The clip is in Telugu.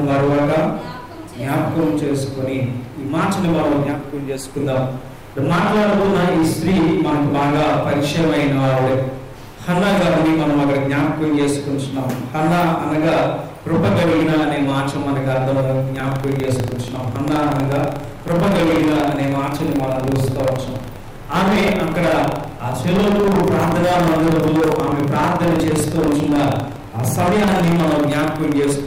మరవక జ్ఞాపకం చేసుకొని ఈ మాటను మనం జ్ఞాపకం చేసుకుందాం మాట్లాడుతున్న ఈ స్త్రీ మనకు బాగా పరిచయమైన వాళ్ళు హన్న గారిని మనం అక్కడ జ్ఞాపకం చేసుకుంటున్నాం హన్నా అనగా కృప కలిగిన అనే మాట మనకు అర్థం జ్ఞాపకం చేసుకుంటున్నాం హన్నా అనగా కృప అనే మార్చని మనం చూసుకోవచ్చు ఆమె అక్కడ ఆ సెలవులు ప్రార్థన మందిరములో ఆమె ప్రార్థన చేస్తూ ఉంచిన ఆ సమయాన్ని మనం జ్ఞాపకం చేసుకుంటూ